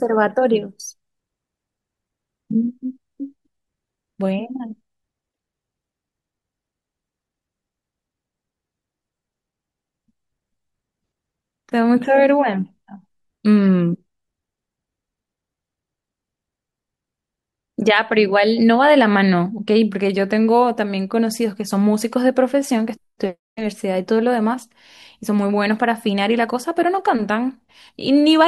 conservatorios. Mm, Bueno, te da mucha vergüenza. Mm, Ya, pero igual no va de la mano, ¿ok? Porque yo tengo también conocidos que son músicos de profesión, que estudian en la universidad y todo lo demás, y son muy buenos para afinar y la cosa, pero no cantan y ni